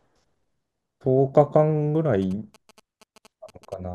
10日間ぐらいかな。